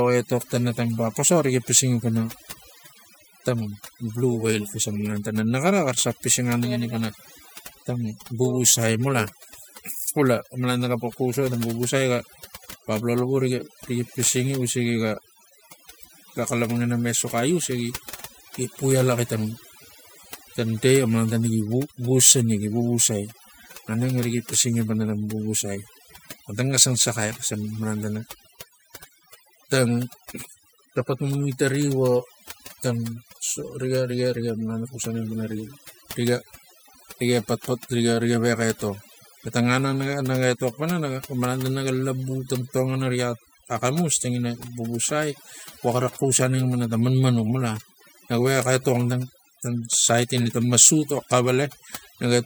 etok tana tang bap posox nga pisingi para tang biu wei xisang naxara xara se psisingane ngani para tang vuvusai mula. Xula malan napo xus vo ta vuvu sai ga bap lo lovu riga pisingi usigi ga ga xalapang ina me sux aius e gi- gi- gi puai alax i tang tang dai vo malan tana gi vuvusai aneng e riga pisingi pana ta vuvusai ne ta ngasa n saxai xisang malan tana tang ta patmanui tari vo tang so riga riga riga malan nak xus aneng para riga raga epotpot riga riga vexa etong. xeta ngan ang naga naga etox pana naga malang tara go labu tangtong ina ri axamus tangina vuvusai vo xara xus aneng pana tang manmanux mula. Na vexa etok tang sait ina tang masut vo xavala naga